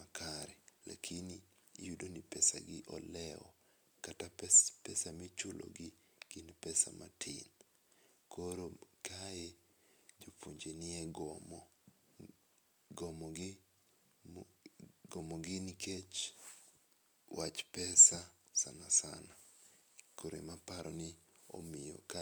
kare lakini iyudo ni pesa gi olewo kata pesa mi ichulo gi en pesa matin. koro kae jopuonje ni e gomo. Gomo gi, gomo gi nikech wach pesa sanasana .Koro e ma aparo ni omiyo